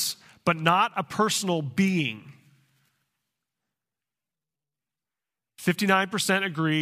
but not a personal being. 59% agreed,